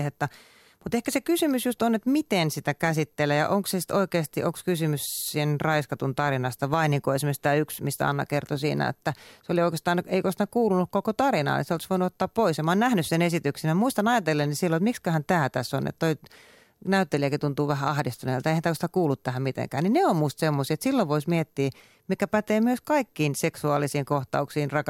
aihetta. Mutta ehkä se kysymys just on, että miten sitä käsittelee ja onko se oikeasti, onko kysymys sen raiskatun tarinasta vai niin kuin esimerkiksi tämä yksi, mistä Anna kertoi siinä, että se oli oikeastaan, ei koskaan kuulunut koko tarinaan, niin se olisi voinut ottaa pois. Ja mä oon nähnyt sen esityksen ja muistan ajatellen niin silloin, että miksiköhän tämä tässä on, että toi näyttelijäkin tuntuu vähän ahdistuneelta, eihän tästä kuulu tähän mitenkään, niin ne on musta semmoisia, että silloin voisi miettiä, mikä pätee myös kaikkiin seksuaalisiin kohtauksiin,